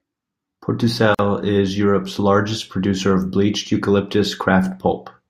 Portucel is Europe's largest producer of bleached eucalyptus kraft pulp.